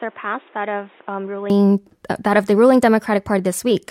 surpassed that of um, ruling that of the ruling Democratic Party this week.